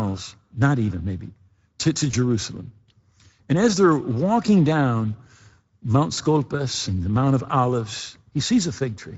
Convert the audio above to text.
miles, not even maybe, to, to Jerusalem. And as they're walking down Mount Scopus and the Mount of Olives, he sees a fig tree.